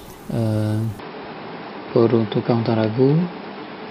uh, peruntukan hutang ragu